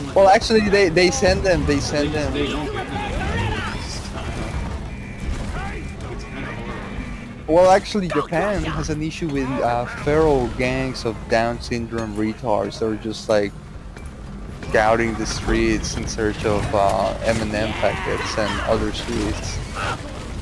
Well, actually, they they send them. They send them. Well, actually, Japan has an issue with uh, feral gangs of Down syndrome retards that are just like scouting the streets in search of uh, M&M packets and other sweets.